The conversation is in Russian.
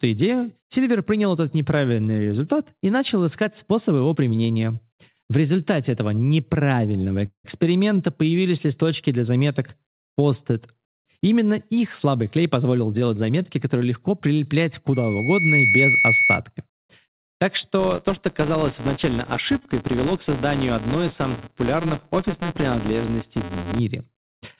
эту идею, Сильвер принял этот неправильный результат и начал искать способы его применения. В результате этого неправильного эксперимента появились листочки для заметок Post-it. Именно их слабый клей позволил делать заметки, которые легко прилеплять куда угодно и без остатка. Так что то, что казалось изначально ошибкой, привело к созданию одной из самых популярных офисных принадлежностей в мире.